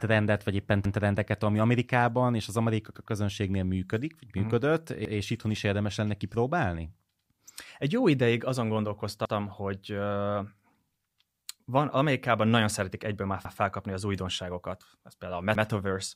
trendet, vagy éppen trendeket, ami Amerikában és az amerikai közönségnél működik, vagy mhm. működött, mm. és itthon is érdemes lenne kipróbálni? Egy jó ideig azon gondolkoztam, hogy van, Amerikában nagyon szeretik egyből már felkapni az újdonságokat, ez például a Metaverse,